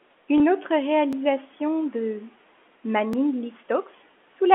Une autre réalisation de … Manning Lee Stokes, sous